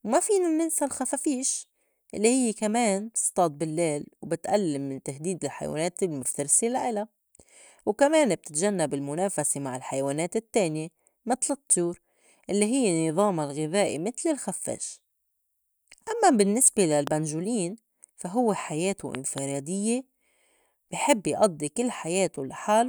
وما فينا نِنسى الخفافيش الّي هيّ كمان تصطاد بالليل وبتئلّل من تهديد الحيوانات المِفترسة لا إلا، وكمان بتتجنّب المُنافسة مع الحيوانات التّانية متل الطيور الّي هيّ نِظاما الغِذائي متل الخفّاش. أمّا بالنّسبة للبَنجولين فا هوّ حياتو انفراديّة بي حِب يأضّي كِل حياته لحالو